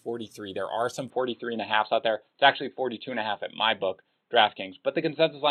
43. There are some 43 and a halfs out there. It's actually 42 and a half at my book, DraftKings. But the consensus line